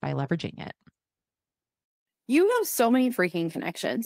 by leveraging it. You have so many freaking connections,